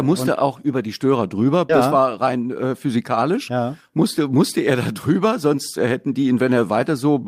musste und auch über die Störer drüber Ja. Das war rein äh, physikalisch. Ja. Musste, musste er da drüber, sonst hätten die ihn, wenn er weiter so,